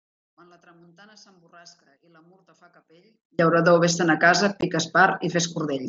Quan la tramuntana s'emborrasca i la Murta fa capell, llaurador, vés-te'n a casa, pica espart i fes cordell.